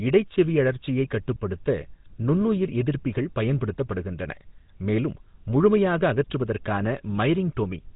இடைச்செவியழற்சியைக் கட்டுப்படுத்த நுண்ணுயிர் எதிர்ப்பிகள் பயன்படுத்தப்படுகின்றன, மேலும் முழுமையாக அகற்றுவதற்கான மைரிங்டோமி